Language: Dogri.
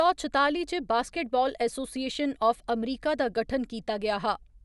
छताली च, बास्केटबाल एसोसिएशन आफ अमरीका दा गठन कीता गेआ हा।